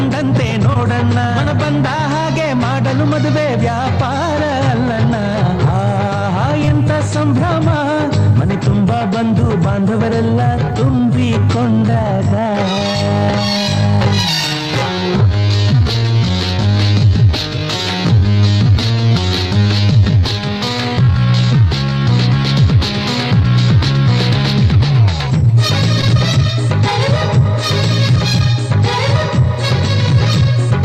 ತಂದಂತೆ ನೋಡಣ್ಣ ಬಂದ